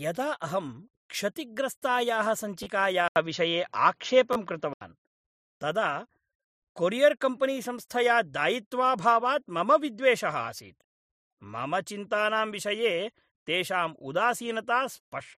यदा अहं क्षतिग्रस्तायाः सञ्चिकायाः विषये आक्षेपं कृतवान् तदा कोरियर्कम्पनीसंस्थया दायित्वाभावात् मम विद्वेषः आसीत्। मम चिन्तानां विषये तेषां उदासीनता